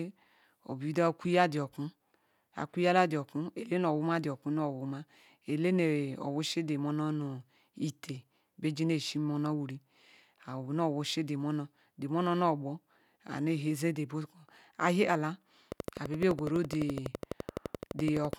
bedeh kuya the oku ayi kuyala the oku ele nu owuma the oku noh orouma ele neh ele nu owuma the oku noh orouma ele neh owusi the monoh ni iteh ne eshi monoh wuri noh owusi the monoh the monoh wuri noh owusi the monoh the mmoh noh gbor ayi ne eheze tge buku ayi he-ala ayi bia beh gweru the the oku